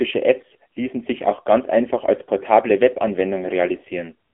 Apps ließen sich auch ganz einfach als portable Webanwendung realisieren.